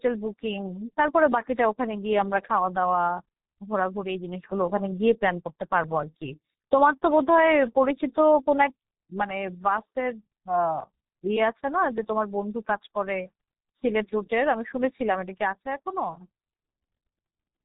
hotel booking তারপরে বাকিটা ওখানে গিয়ে আমরা খাওয়া দাওয়া ঘোরাঘুরি এই জিনিসগুলো ওখানে গিয়ে প্ল্যান করতে পারবো আর কি তোমার তো বোধহয় পরিচিত কোন এক মানে বাসের আহ ইয়ে আছে না যে তোমার বন্ধু কাজ করে সিলেট রুটের আমি শুনেছিলাম এটা কি আছে এখনো